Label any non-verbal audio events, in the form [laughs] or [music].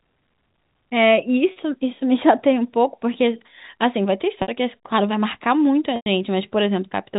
É, e isso, isso me [laughs] chateia um pouco, porque, assim, vai ter história que, claro, vai marcar muito a gente, mas, por exemplo, Capitão